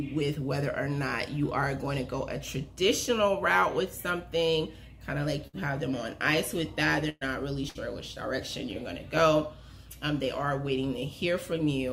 with whether or not you are going to go a traditional route with something, kind of like you have them on ice with that. They're not really sure which direction you're going to go. Um, they are waiting to hear from you